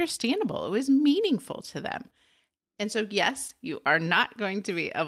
understandable, it was meaningful to them. And so, yes, you are not going to be